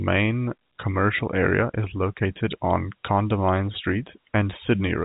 main commercial area is located on Condamine Street and Sydney